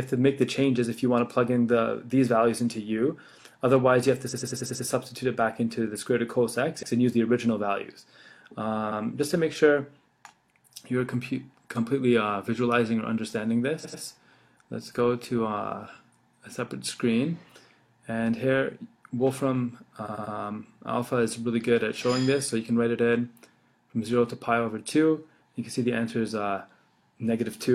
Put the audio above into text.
have to make the changes if you want to plug in the these values into U. Otherwise, you have to substitute it back into the square root of cos x and use the original values. Um, just to make sure you're completely uh, visualizing or understanding this, let's go to uh, a separate screen. And here, Wolfram um, alpha is really good at showing this, so you can write it in from 0 to pi over 2. You can see the answer is uh, negative 2,